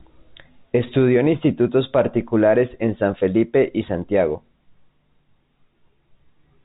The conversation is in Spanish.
Estudió en institutos particulares en San Felipe y Santiago.